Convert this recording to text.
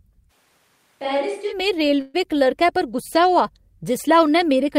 Paris च में railway क्लर्कै पर गुस्सै होआ जिसलै उ'न्नै मेरे